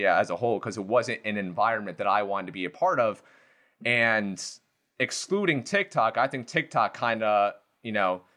as a whole because it wasn't an environment that i wanted to be a part of and excluding tiktok i think tiktok kind of you know